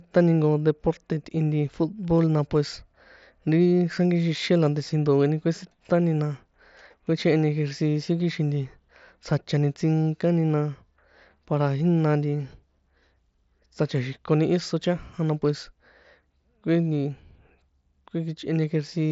kuesiṭani nko deporte itꞌin nit fut- bol na pues, ri xrankixinxin na ndesi ndꞌoeni kuesiṭani na, kꞌuechjeheni ejercicio kixin nti tsjachani tsínkani na, para jína nti tsachaxikoni íso chanja na pues, kuen nti kuekjichꞌeni ejercicio